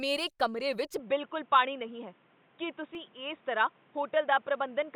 ਮੇਰੇ ਕਮਰੇ ਵਿੱਚ ਬਿਲਕੁੱਲ ਪਾਣੀ ਨਹੀਂ ਹੈ! ਕੀ ਤੁਸੀਂ ਇਸ ਤਰ੍ਹਾਂ ਹੋਟਲ ਦਾ ਪ੍ਰਬੰਧਨ